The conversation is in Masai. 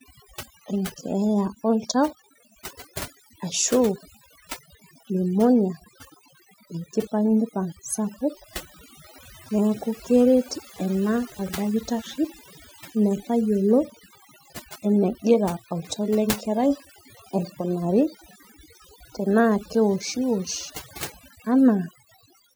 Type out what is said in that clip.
enkeya oltau, ashu lemonia, enkipangipang sapuk, niaku keret ena oldakitari, metayiolo enengira oltau lenkerai aikunari, tena keoshi wosh ena